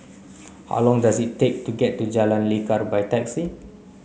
how long does it take to get to Jalan Lekar by taxi